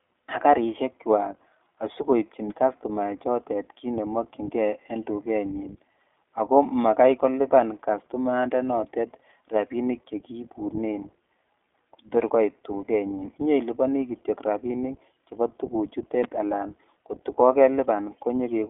ak karisiekwak asigoipchin kastomaechotet kit ne mokyinge en tugenyin ago magai koluban kastomayandenotet rapinik che kiibunen torgoit tugenyin. Inyailubani kityo rapinik chebotuguchutet anan kokeluban konyekekonin